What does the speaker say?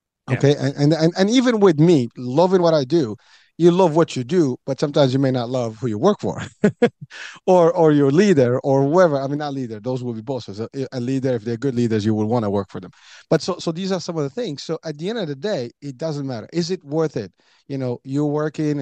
Okay, yeah. and, and and even with me loving what I do, you love what you do, but sometimes you may not love who you work for, or or your leader or whoever. I mean, not leader; those will be bosses. A, a leader, if they're good leaders, you will want to work for them. But so so these are some of the things. So at the end of the day, it doesn't matter. Is it worth it? You know, you're working